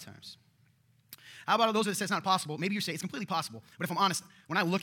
times. How about those that say it's not possible? Maybe you say it's completely possible, but if I'm honest, when I look